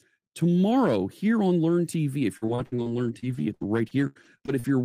tomorrow here on Learn TV. If you're watching on Learn TV, it's right here. But if you're